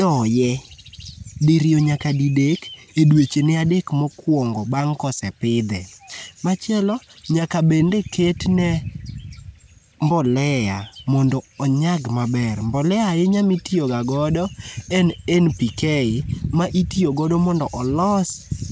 diriyo nyaka didek edweche ne adek mokuongo bang' ka osepidhe. Machielo nyaka bende ketne mbolea mondo onyag maber, mbolea ahinya ma itiyo gagodo en NPK, ma itiyo godo mondo olos